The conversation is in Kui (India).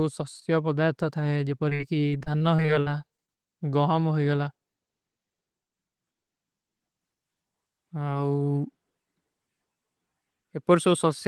ସସ୍ତିଯା ପଦାଯତା ଥା ହୈ, ଜିପର ଏକୀ ଧନ୍ଯା ହୋଗାଲା, ଗହାମ ହୋଗାଲା, ଵୋ ଏପର ସୋ ସସ୍ତିଯା